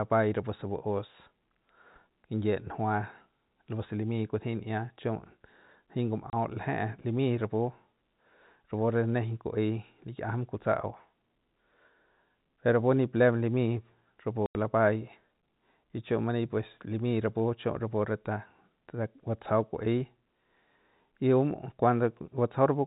lapay rapu se ba'us kinkinyie njua la pu se limy kunji'a chiu nji ngum'au l'eje limy rapu rapu re nejeiñ ku'uey lik'iajam kutsa'au per rapu nip lem limy rapu lapay y chu many pues limy rapu chu rapu re ta ta batsajau ku'ey y bum kuando batsajau rapu